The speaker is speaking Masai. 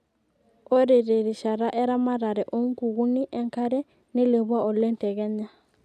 orete rishata eramatare oo nkukuni enkare neilepua oleng te kenya